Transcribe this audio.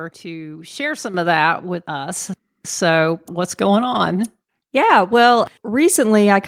to share some of that with us. So, what's going on? Yeah, well, recently I